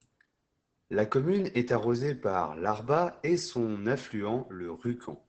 La commune est arrosée par l'Arbas et son affluent le Rucan.